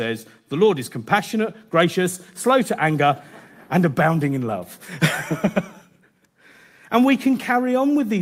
says, The Lord is compassionate, gracious, slow to anger, and abounding in love. and we can carry on with these